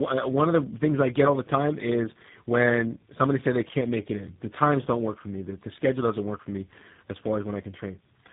uh, one of the things I get all the time is when somebody say they can't make it in. The times don't work for me. The, the schedule doesn't work for me as far as when I can train.